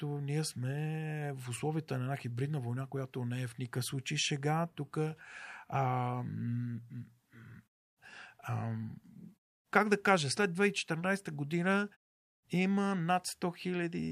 ние сме в условията на една хибридна война, която не е в никакъв случай шега. Тук а, а, как да кажа, след 2014 година има над 100